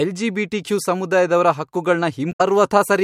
LGBTQ. ಸಮುದಾಯದವ್ರ ಹಕ್ಕುಗಳ್ನ ಸರ್ವಥಾ